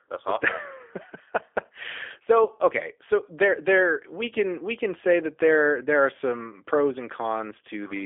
That's awful. so okay, so there there we can we can say that there there are some pros and cons to the